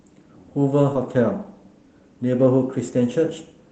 Hoover Hotel Neighbourhood Christian Church